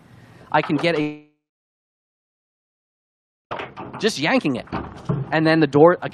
I can get a just yanking it. And then the door,